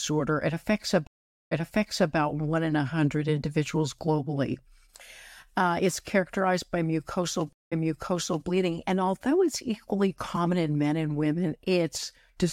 disorder. It affects about one in a 100 individuals globally. Uh, it's characterized by mucosal bleeding. And although it's equally common in men and women, it